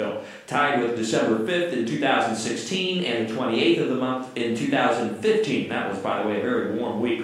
tied with December 5th in 2016 and the 28th of the month in 2015. That was, by the way, a very warm week,